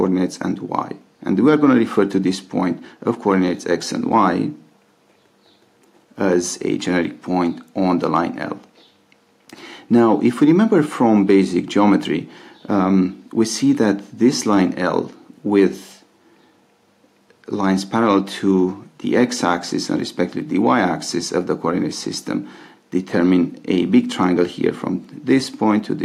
coordinates and y. And we are going to refer to this point of coordinates x and y as a generic point on the line L. Now, if we remember from basic geometry, um, we see that this line L with lines parallel to the x-axis and respectively the y-axis of the coordinate system determine a big triangle here from this point to this